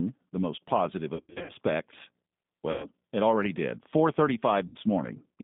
the most positive of the aspects. Well, it already did. 435 this morning.